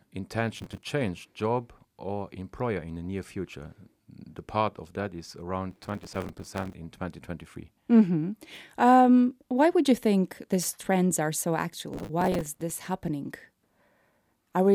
intention to change job or employer in the near future the part of that is around 27% in 2023. Mm-hmm. Um, why would you think these trends are so actual? Why is this happening? Are